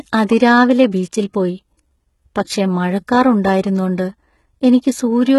അതിരാവിലെത്തന്നെ ബീച്ചിൽ പോയി, പക്ഷേ മഴക്കാർ ഉണ്ടായിരുന്നോണ്ട് എനിക്ക് സൂര്യോദയം